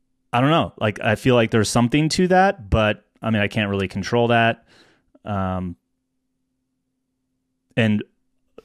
I don't know. Like I feel like there's something to that, but I mean I can't really control that. Um, and